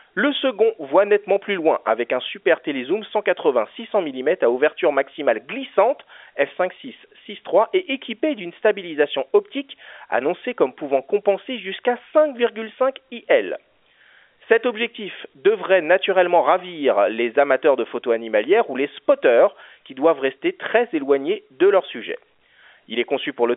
Le second voit nettement plus loin avec un super télézoom 180-600 mm à ouverture maximale glissante f5.6, 6.3 et équipé d'une stabilisation optique annoncée comme pouvant compenser jusqu'à 5,5 IL. Cet objectif devrait naturellement ravir les amateurs de photos animalières ou les spotters qui doivent rester très éloignés de leur sujet. Il est conçu pour le